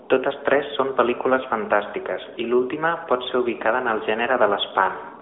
Totes tres són pel·lícules fantàstiques, i l'última pot ser ubicada en el gènere de l'espant.